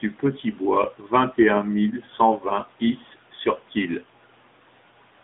du Petit Bois, vingt et un mille cent vingt Is-sur-Tille